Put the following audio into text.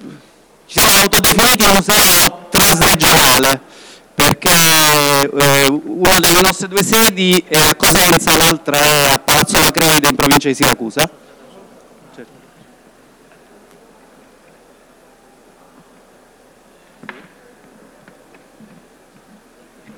ci siamo autodefiniti museo trasregionale perché eh, una delle nostre due sedi è a Cosenza, l'altra è a Palazzola Creide in provincia di Siracusa.